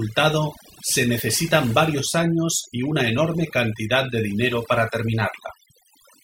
resultado, se necesitan varios años y una enorme cantidad de dinero para terminarla.